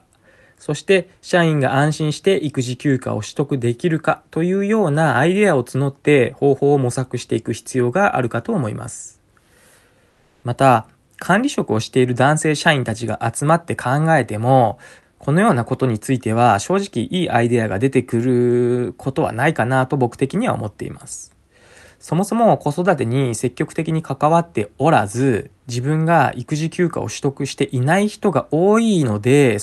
そして社員が安心して育児休暇を取得できるかというようなアイデアを募って方法を模索していく必要があるかと思います。また、管理職をしている男性社員たちが集まって考えても、このようなことについては正直いいアイデアが出てくることはないかなと僕的には思っています。そもそも子育てに積極的に関わっておらず、自分が育児休暇を取得していない人が多いので、